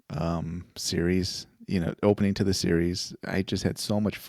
um, series. You know, opening to the series. I just had so much